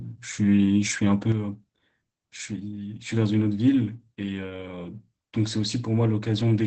je suis, je suis un peu Je suis, je suis dans une autre ville et euh, donc c'est aussi pour moi l'occasion de